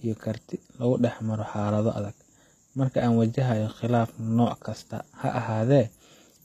iyo karti lagu dhex maro xaalado adag. Marka aan wajahayo khilaaf nooc kasta ha ahaadee,